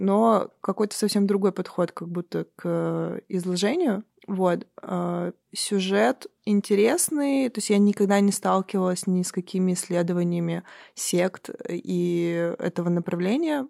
но какой-то совсем другой подход как будто к э, изложению. Вот. А, сюжет интересный. То есть я никогда не сталкивалась ни с какими исследованиями сект э, и этого направления,